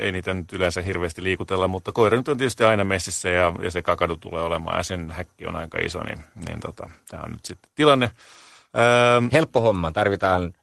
ei niitä nyt yleensä hirveästi liikutella, mutta koira nyt on tietysti aina messissä ja, ja se kakadu tulee olemaan ja sen häkki on aika iso, niin, niin tota, tämä on nyt sitten tilanne. Öö, Helppo homma, tarvitaan